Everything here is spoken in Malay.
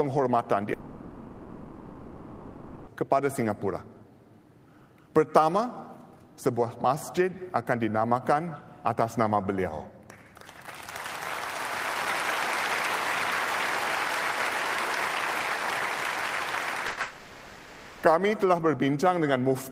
penghormatan di kepada Singapura. Pertama, sebuah masjid akan dinamakan atas nama beliau. Kami telah berbincang dengan mufti